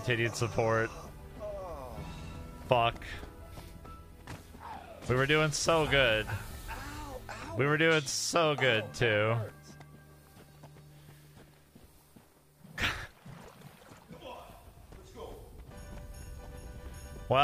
continued support. Fuck. We were doing so good. We were doing so good, too.